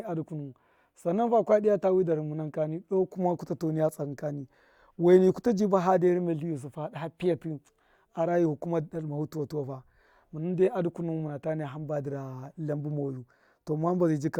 a dukunuwu sannan fakwa dṫya tu wi darhṫ munan ka do ruma kutato niya tsakṫn ka ni waini kutṫ ji bahade ruma itṫwṫyusṫ fa daha piyati a rayihu kuma dṫ dadṫmahu tuwa tuwafa, munde a dukunuwun himba dṫ ra iyabi moyu, to mun hamba zai ji ka